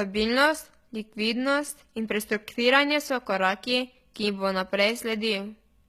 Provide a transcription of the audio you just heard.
Stabilnost, likvidnost in prestruktiriranje so koraki, ki jim bo najprej sledil.